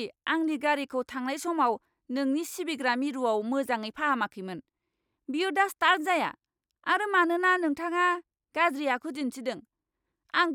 आंनि गारिखौ थांनाय समाव नोंनि सिबिग्रा मिरुआव मोजाङै फाहामाखैमोन! बेयो दा स्टार्ट जाया आरो मानोना नोंथाङा गाज्रि आखु दिन्थिदों, आं